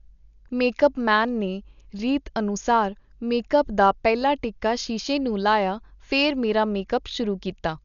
Make-up man ਨੇ, ਰੀਤ ਅਨੁਸਾਰ, ਮੇਕ-ਅੱਪ ਦਾ ਪਹਿਲਾ ਟਿੱਕਾ ਸ਼ੀਸ਼ੇ ਨੂੰ ਲਾਇਆ, ਫੇਰ ਮੇਰਾ ਮੇਕ-ਅੱਪ ਸ਼ੁਰੂ ਕੀਤਾ.